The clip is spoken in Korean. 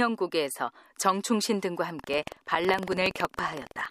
안현고개에서 정충신 등과 함께 반란군을 격파하였다.